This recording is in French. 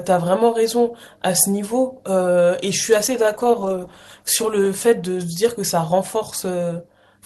t'as vraiment raison à ce niveau. euh, et je suis assez d'accord euh, sur le fait de se dire que ça renforce. euh,